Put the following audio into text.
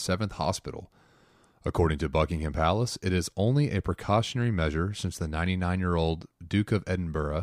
VII Hospital. According to Buckingham Palace, it is only a precautionary measure since the 99 year old Duke of Edinburgh